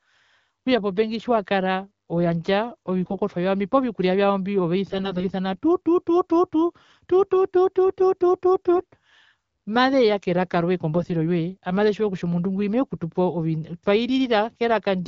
okutja popengi tjiwakara oyandja ovikokotwa vyao mbi poo vikuria vyao mvi ozeisana ozeisana tuutuututututuu tutuutuu mazeya keraka roye kombosiro yoye amazetjiwa kutja omundu ngwi mekutupa ovina twairirra keraka